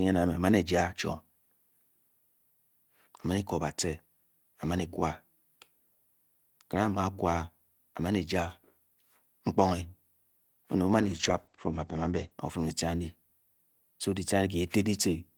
eyeń a mbe a'man eja chwom a'ma'n eko ba'cee. a'ma'n ekwu a. kyira'ng a'i ma'kwu'a a'man 'eja'mepinge ohef oman. o. chwap né ba pem a'mbe fum dyici a'ndi so dyici a'ndi kuti diyici